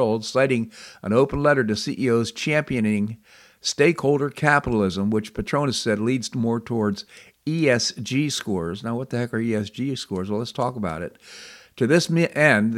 world, citing an open letter to CEOs championing stakeholder capitalism, which Patronis said leads more towards ESG scores. Now, what the heck are ESG scores? Well, let's talk about it. To this end,